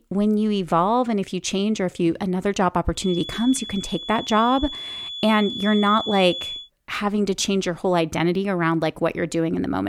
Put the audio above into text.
when you evolve and if you change or if you another job opportunity comes, you can take that job and you're not like having to change your whole identity around like what you're doing in the moment.